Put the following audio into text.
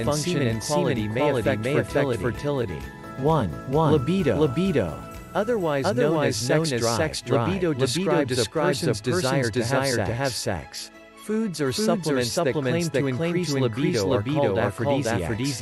function and semen quality may affect fertility. 1. Libido. Otherwise known as sex drive, libido describes a person's desire to have sex. Foods or supplements that claim to increase libido are called aphrodisiacs.